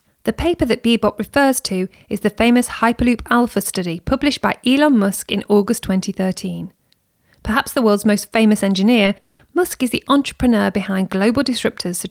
The paper that Bibop refers to is the famous Hyperloop Alpha study published by Elon Musk in August 2013. Perhaps the world's most famous engineer, Musk is the entrepreneur behind global disruptors such